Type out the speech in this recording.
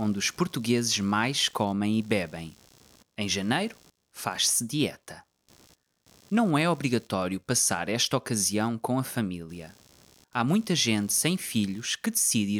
onde os portugueses mais comem e bebem. Em janeiro, faz-se dieta. Não é obrigatório passar esta ocasião com a família. Há muita gente sem filhos que decide ir